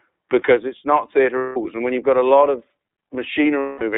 because it's not theatre rules. And when you've got a lot of machinery moving